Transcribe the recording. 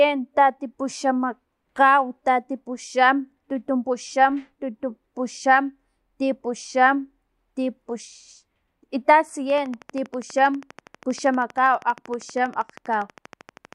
tatipuxama kau, tatipuxama, tutumpuxam, tutumpuxam, tipuxam, tipux, itatsien, tipuxam, puxamakau, akgpuxam, akhkaw.